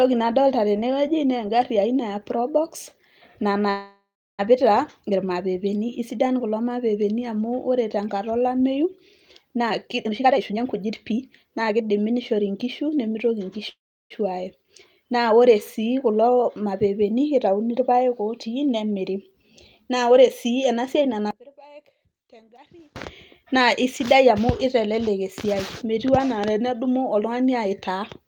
entoki nadolta tenewueji naa engarri aina ya probox nanapita irmapepeni isidan kulo mapepeni amu ore tenkata olameyu naa ki enoshi kata eishunye nkujit pii naa kidimi nishori inkishu nemitoki nkishu aye naa ore sii kulo mapepeni eitauni irpayek otii nemiri naa ore sii ena siai nanapi irpayek tengarri naa isidai amu itelelek esiai metiu anaa enedumu oltung'ani aitaa